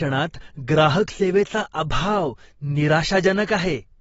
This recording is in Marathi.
आकर्षणात ग्राहक सेवेचा अभाव निराशाजनक आहे.